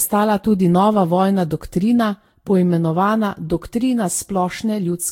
nastala tudi nova vojna doktrina, poimenovana doktrina splošne ljudske